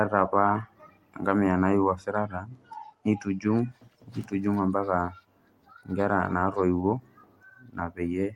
keata apa nkamia naiyui esirata neituhung',neitujung' ompaka inkera naitoiwuo, ina